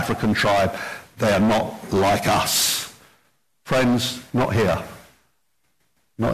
African tribe, they are not like us. Friends, not here, not